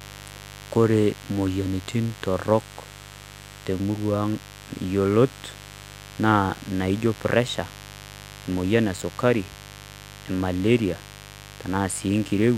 Kore imoyianitin torrok temurua ang' yiolot naa naijo pressure, emoyian esukari, maleria tena sii nkirowuaj